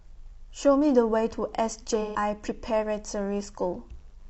Show Me The Way to S J I Preparatory School